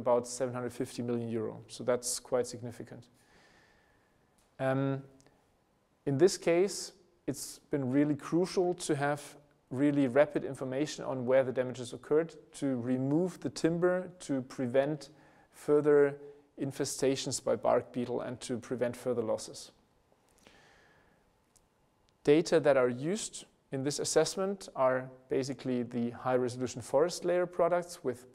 about 750 million euro. So that's quite significant. Um, in this case, it's been really crucial to have really rapid information on where the damages occurred to remove the timber to prevent further infestations by bark beetle and to prevent further losses. Data that are used in this assessment are basically the high-resolution forest layer products with